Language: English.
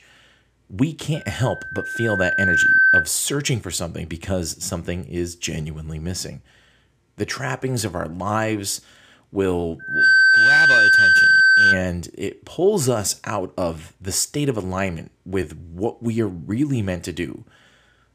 we can't help but feel that energy of searching for something because something is genuinely missing. The trappings of our lives will, will grab our attention and it pulls us out of the state of alignment with what we are really meant to do.